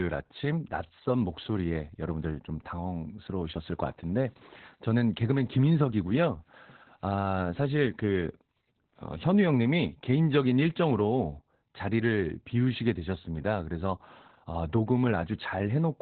아침 낯선 목소리에 여러분들 좀 당황스러우셨을 것 같은데 저는 개그맨 김인석이고요. 아, 사실 그 어, 현우 형님이 개인적인 일정으로 자리를 비우시게 되셨습니다. 그래서 어, 녹음을 아주 잘